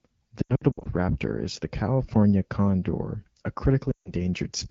The notable raptor is the California condor, a critically endangered